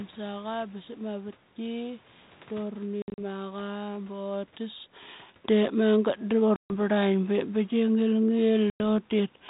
saqa ba sap ma vatki da ura nin maqa botas. Diip magat dura brlaina bep bigie ngilngil dutit.